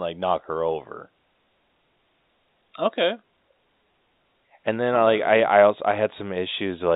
like knock her over. Okay. And then I like I, I also I had some issues like